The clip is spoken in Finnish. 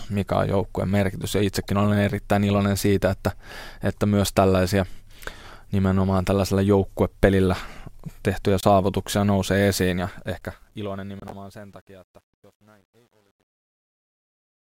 mikä on joukkueen merkitys. Ja itsekin olen erittäin iloinen siitä, että, että myös tällaisia nimenomaan tällaisella joukkuepelillä – tehtyjä saavutuksia nousee esiin ja ehkä iloinen nimenomaan sen takia, että jos näin ei olisi, niin